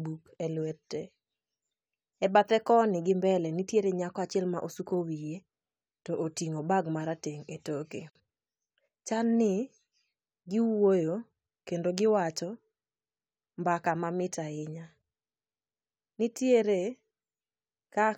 buk e lwete. E bathe koni gi mbele nitiere nyako achiel ma osuko wiye to oting'o bag marateng' e toke. Chalni giwuoyo kendo giwacho mbaka mamit ahinya. Nitiere kaka